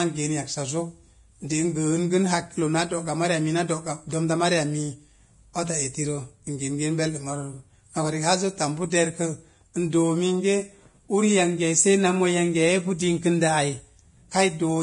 n ge̱e̱n yaksa zók de’ n gəən gən hakilo na do'gamariya mii otta etirə n gəəngən bəlɗim a og haa zotta npu derkrə n doo mingə uriyangiya i seei na moi yangiya ipu dnikin də ai kai doo